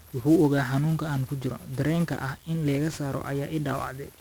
“Wuxuu ogaa xanuunka aan ku jiro, dareenka ah in layga saarayo ayaa ii dhaawacday.